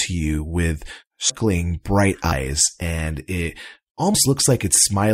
to you with sparkling bright eyes, and it almost looks like it's